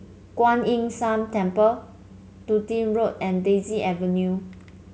Kuan Yin San Temple Dundee Road and Daisy Avenue